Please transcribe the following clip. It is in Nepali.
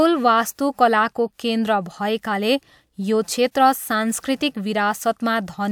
वास्तुकलाको केन्द्र भएकाले यो क्षेत्र सांस्कृतिक विरासतमा धनी